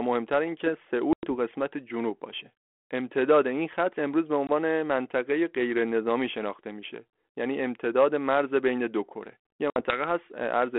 مهمتر اینکه سئول قسمت جنوب باشه امتداد این خط امروز به عنوان منطقه غیر نظامی شناخته میشه یعنی امتداد مرز بین دو کره یه منطقه هست ارزش